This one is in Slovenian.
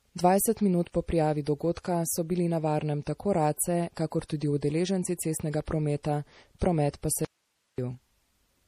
Dvajset minut po prijavi dogodka so bili na varnem tako race kakor tudi udeleženci cestnega prometa, promet pa se sprostil.